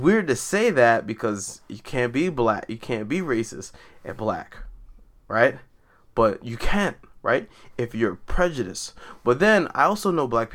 weird to say that because you can't be black, you can't be racist, and black, right? But you can't, right? If you're prejudiced. But then I also know black